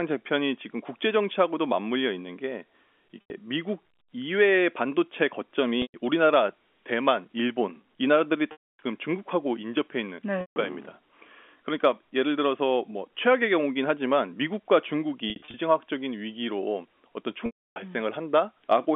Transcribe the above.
재편이 지금 국제 정치하고도 맞물려 있는 게 이게 미국 이외의 반도체 거점이 우리나라 대만, 일본 이 나라들이 다 지금 중국하고 인접해 있는 네. 국가입니다. 그러니까 예를 들어서 뭐 최악의 경우긴 하지만 미국과 중국이 지정학적인 위기로 어떤 충돌이 발생을 한다라고